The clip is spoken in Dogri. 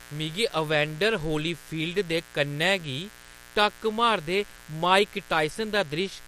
मिगी इवैंडर होलीफील्ड दे कन्नै गी टक्क मारदे माइक टायसन दा द्रिश्श